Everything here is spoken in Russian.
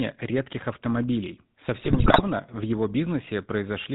редких автомобилей. Совсем недавно в его бизнесе произошли